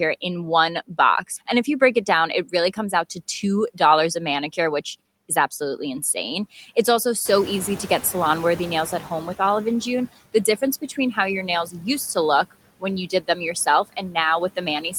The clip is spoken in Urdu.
kheer inks which is salon it's also so easy to get سلانوری ہوم وت آلون جیون the difference between have your nose so look when you judge them yourself and know what a many